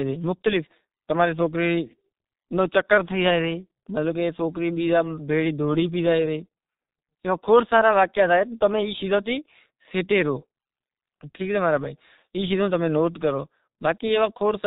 ایوا کھوڑ